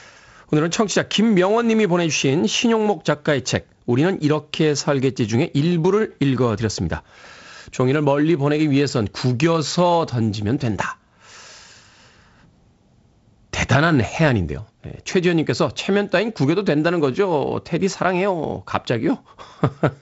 오늘은 청취자 김명원님이 보내주신 신용목 작가의 책, 우리는 이렇게 살겠지 중에 일부를 읽어드렸습니다. 종이를 멀리 보내기 위해선 구겨서 던지면 된다. 대단한 해안인데요. 예, 최지현님께서 체면 따윈 구겨도 된다는 거죠. 테디 사랑해요. 갑자기요?